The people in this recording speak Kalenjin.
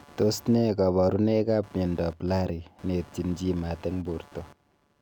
Tos nee kabarunoik ap miondoop lari neetchiin chii maat eng portoo?